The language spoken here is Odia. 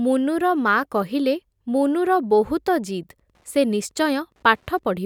ମୁନୁର ମା’ କହିଲେ, ମୁନୁର ବହୁତ ଜିଦ୍, ସେ ନିଶ୍ଚୟ ପାଠ ପଢ଼ିବ